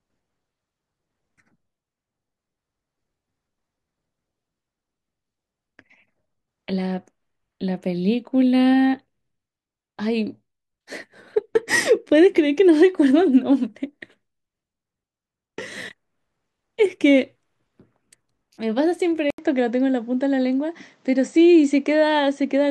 La, la película. Ay, ¿puedes creer que no recuerdo el nombre? Es que Me pasa siempre esto, que lo tengo en la punta de la lengua, pero sí, se queda, se queda